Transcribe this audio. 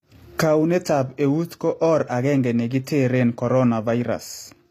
Kaunetap ewuut ko or agenge nikitereen coronavirus